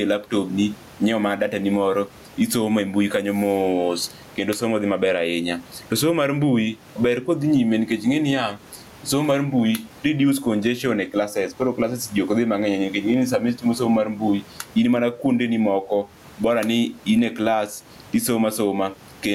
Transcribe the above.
e laptop ni inyiew mana data ni moro isomo e mbui kanyo moos Kendo somo dhi maber ahinya . To somo mar mbui ber ka odhi nyime nikech inge niya, somo mar mbui reduce congestion e klases koro klases jii ok dhi mangeny nikech ingeni sama isomo mar mbui in mana kuonde ni moko borani in e klas isomo asoma